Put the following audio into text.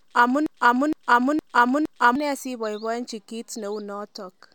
Amu nee siiboibochi kito neu notok?